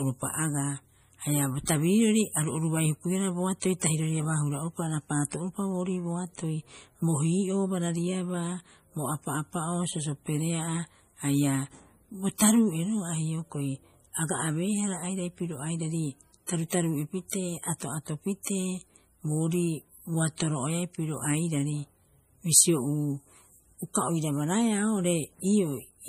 hara'uropa agaa. Haia bo tabirirori aru oru bai hukuihara boatoi tahiroriabaa hura 'opa o raapaato'boorii boatoi bo hii'oo barariabaa bo apa'apa'oo sosoperea'a haia bo taruu'e roga'a hioko'i. Aga abeehara airai pirio airari tarutaru'epitee ato'atopitee borii boatoro'oeai pirio airari bisio uka oiraba raea oo'ore ii'oo